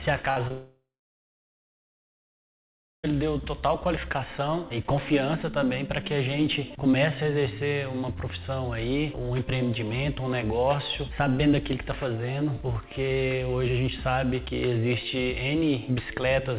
se acaso ele deu total qualificação e confiança também para que a gente comece a exercer uma profissão aí, um empreendimento, um negócio, sabendo daquilo que está fazendo, porque hoje a gente sabe que existe N bicicletas,